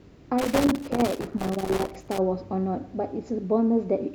I don't care if my wife likes Star Wars or not but it's a bonus that